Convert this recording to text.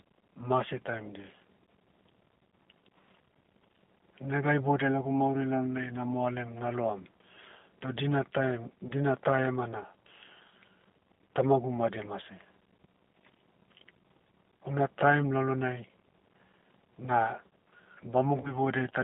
mase taim diai. Nega iboudiai lagu mauri lalonai na moalem na loam, toh dina tai- dina ta ema na, tamagu madi emase. Una taim lalonai, na, bamogu iboudiai tadi